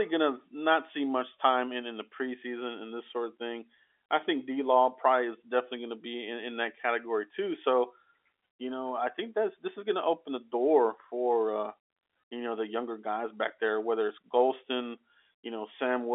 going to not see much time in, in the preseason and this sort of thing. I think D Law probably is definitely going to be in, in that category too. So, you know, I think that's this is going to open the door for uh, you know, the younger guys back there, whether it's Golston, you know, Sam